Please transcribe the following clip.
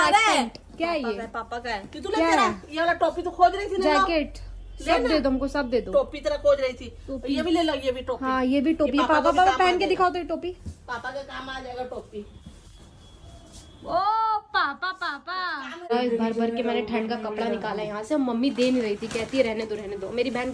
क्या ये पापा का है ये वाला टॉपी तो खोज रही थी जैकेट सब दे दो हमको सब दे दो टोपी तरह खोज रही थी टोपी ये भी ले लो ये भी टोपी हाँ ये भी टोपी पापा पापा पहन के दिखाओ तो ये टोपी पापा का काम आ जाएगा टोपी ओ पापा पापा भर हाँ, भर के मैंने ठंड का कपड़ा निकाला यहाँ से मम्मी दे नहीं रही थी कहती है रहने दो रहने दो मेरी बहन